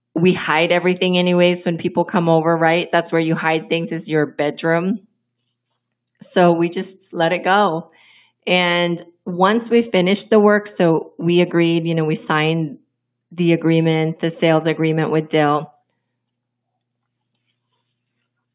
We hide everything anyways when people come over, right? That's where you hide things is your bedroom. So we just let it go. And once we finished the work, so we agreed, you know, we signed the agreement, the sales agreement with Dill